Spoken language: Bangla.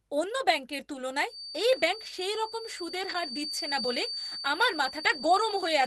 অন্য ব্যাংকের তুলনায় এই ব্যাংক সেইরকম সুদের হার দিচ্ছে না বলে আমার মাথাটা গরম হয়ে আছে।